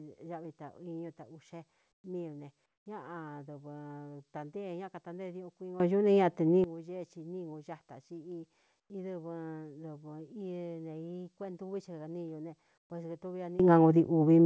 i áꞌvi taꞌ iñú taūꞌxe míil ne ñáꞌadɨvɨ tantéē ña katantée diuꞌun kuingo ñuꞌú ne ñate ni nguée xi ni nguxáta xiꞌi idɨvɨ dɨvɨ ineīkuéꞌntuví ce kaniñu ne pueso kētuvi a níꞌngá ngudi ūví míil csi